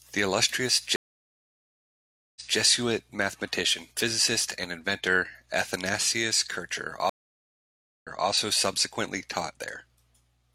The illustrious Jesuit mathematician, physicist, and inventor Athanasius Kircher also subsequently taught there.